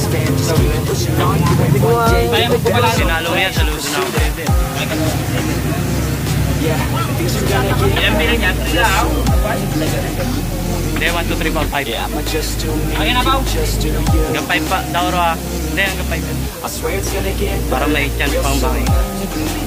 fam. Just keep pushing on. You ain't one day. You'll be better than Yeah, things you gotta get. Dia one two three four five. Yeah, I'ma just do me. Okay na pau. Just do you. Gampay pa daw ro. Dia ang gampay. I swear it's gonna get. Para may chance pa ang